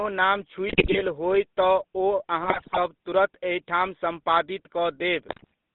नाम छूटि गेल होय तँ ओ अहाँसभ तुरत एहिठाम सम्पादित कऽ देब।